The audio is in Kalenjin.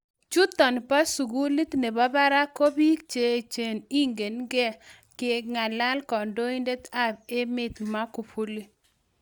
Chuton boo sukuliit nebo barak ko biik cheechen , ingen kee ", kakalaan kandoindet ab emet Magufuli.